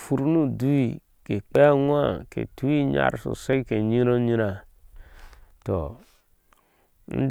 hwur nu udui ke kpea a hwah ke tui inyar sosai ke nyiro-oryira toh